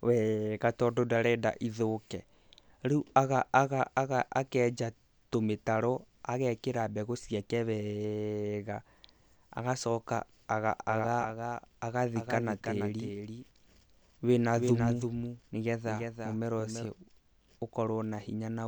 wega, tondũ ndarenda ithũke, rĩu akenja tũmĩtaro, agekĩra mbegũ ciake wega, agacoka agathika na tĩri wĩ na thumu, nĩgetha mũmera ũcio ũkorwo na hinya na